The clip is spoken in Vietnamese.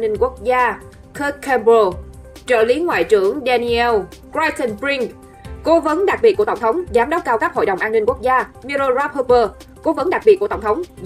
ninh quốc gia Kirk Campbell, trợ lý ngoại trưởng Daniel Crichton Brink, cố vấn đặc biệt của Tổng thống, giám đốc cao cấp Hội đồng an ninh quốc gia Miroslav Hooper, cố vấn đặc biệt của Tổng thống,